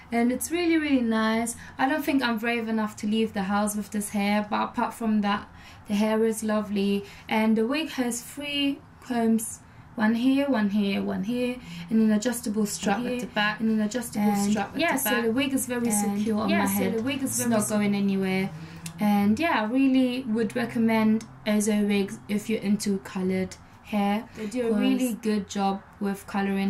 and it's really really nice I don't think I'm brave enough to leave the house with this hair but apart from that the hair is lovely and the wig has three combs one here one here one here and an adjustable strap at the back and yeah so the wig is very secure on my head it's not going anywhere and yeah I really would recommend Ozo wigs if you're into colored hair they do a really good job with coloring